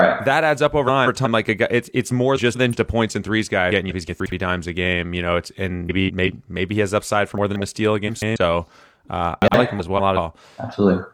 right. that adds up over time. Like a, it's it's more than just a points and threes guy. If he's getting you three times a game, you know, it's and maybe maybe he has upside for more than a steal a game. So uh, yeah. I like him a lot as well. Absolutely.